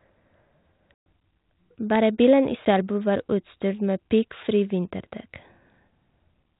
Bare bilen i Selbu var utstyrt med piggfri vinterdekk.